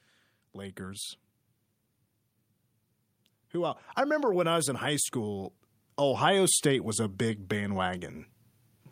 Lakers. Who else? I remember when I was in high school, Ohio State was a big bandwagon